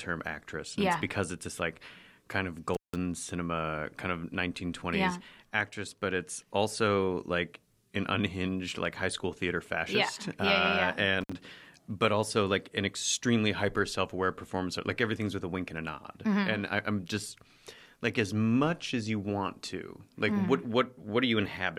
term actress. yeah. It's because it's this like kind of golden cinema kind of 1920s yeah. actress, but it's also like an unhinged like high school theater fascist. Yeah. yeah, yeah, uh, And but also like an extremely hyper self aware performance. Like everything's with a wink and a nod. Mm-hmm. And I, I'm just like as much as you want to. Like mm. what what what are you inhabiting